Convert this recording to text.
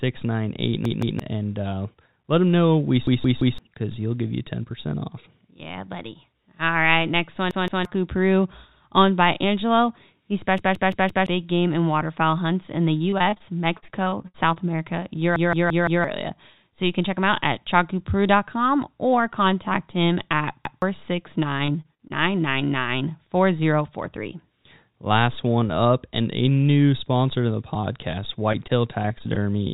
and uh, let him know we sent you because he'll give you 10% off. Yeah, buddy. All right, next one is Chaku Peru, owned by Angelo. He specializes in big game and waterfowl hunts in the US, Mexico, South America, Europe, and Australia. So you can check him out at chakupru.com or contact him at 469 999 4043. Last one up, and a new sponsor to the podcast, Whitetail Taxidermy